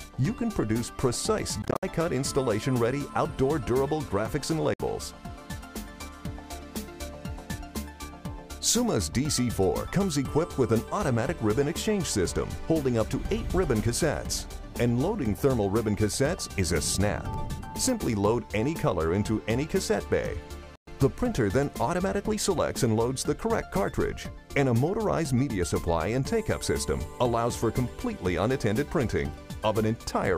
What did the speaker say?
you can produce precise die-cut installation-ready outdoor durable graphics and labels. Summa's DC4 comes equipped with an automatic ribbon exchange system, holding up to eight ribbon cassettes. And loading thermal ribbon cassettes is a snap. Simply load any color into any cassette bay. The printer then automatically selects and loads the correct cartridge, and a motorized media supply and take-up system allows for completely unattended printing of an entire